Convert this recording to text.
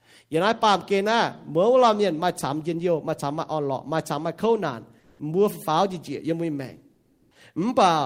giờ nói pam kia na mơ làm nhiên mà chạm diện yêu mà chạm mà on lọ mà chạm nạn mua pháo gì chị yêu mui mèn ừm bà